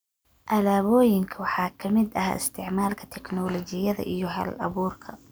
Alaabooyinka waxaa ka mid ah isticmaalka tignoolajiyada iyo hal-abuurka.